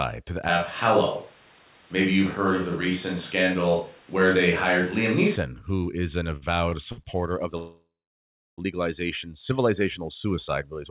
side to the app Hallow? Maybe you've heard of the recent scandal where they hired Liam Neeson, who is an avowed supporter of the legalization, civilizational suicide, really is